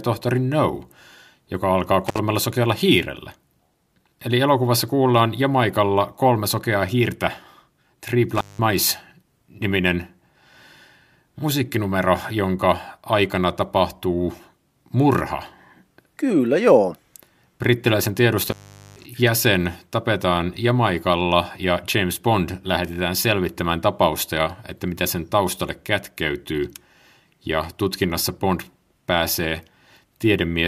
tohtori No, joka alkaa kolmella sokealla hiirellä. Eli elokuvassa kuullaan Jamaikalla kolme sokeaa hiirtä, Three Blind Mice-niminen musiikkinumero, jonka aikana tapahtuu murha. Kyllä, joo brittiläisen tiedustelun jäsen tapetaan Jamaikalla ja James Bond lähetetään selvittämään tapausta ja että mitä sen taustalle kätkeytyy. Ja tutkinnassa Bond pääsee tiedemies